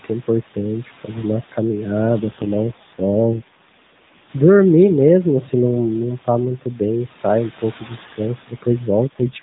é importante, fazer uma caminhada, tomar um sol, dormir mesmo, se não, não tá muito bem, sai um pouco, descansa, depois volta. E,